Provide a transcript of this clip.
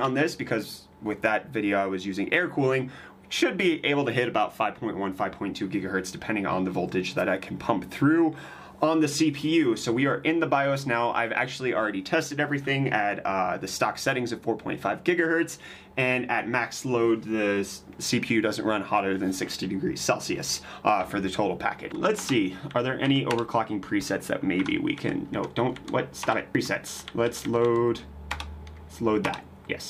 on this because with that video I was using air cooling, should be able to hit about 5.1, 5.2 gigahertz depending on the voltage that I can pump through on the CPU. So we are in the BIOS now. I've actually already tested everything at uh, the stock settings of 4.5 gigahertz and at max load the CPU doesn't run hotter than 60 degrees Celsius uh, for the total package. Let's see, are there any overclocking presets that maybe we can, no, don't, what, stop it, presets. Let's load, let's load that, yes.